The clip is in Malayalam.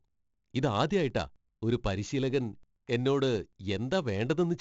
! ഇതാദ്യായിട്ടാ ഒരു പരിശീലകൻ എന്നോട് എന്താ വേണ്ടതെന്ന്